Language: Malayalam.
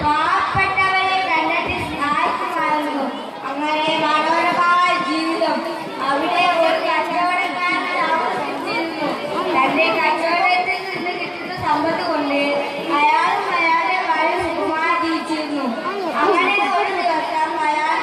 പാവപ്പെട്ടവരെ കണ്ടെത്തി സഹായിക്കുമായിരുന്നു അങ്ങനെ മനോഹരമായ ജീവിതം അവിടെ ഒരു കച്ചവടക്കാരൻ താമസിച്ചിരുന്നു തന്റെ കച്ചവടത്തിൽ നിന്ന് കിട്ടുന്ന സമ്പത്ത് കൊണ്ട് അയാളും അയാളുടെ ഭാര്യ അങ്ങനെ ഒരു ദിവസം അയാളുടെ